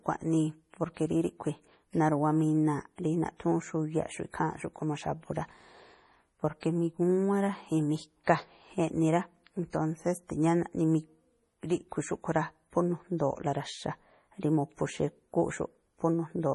xúꞌkhui̱ aꞌnii, porke rí ríꞌkhui̱, naru̱wamina̱a̱ꞌ rí naꞌthúún xuyaꞌxu̱ꞌ ikháa̱nꞌxu̱ komo xa̱bu̱ rá. Porke migúwán rá, i̱ mika eꞌni rá, entónsé e̱ste̱ yáá naꞌni miꞌ ríꞌkhui̱ xúꞌkhui̱ rá, phú nujndo̱o̱ꞌla ra̱xa̱ rí mu̱phu̱ xu̱kúꞌxu̱ꞌ. Phú nujndo̱o̱ꞌla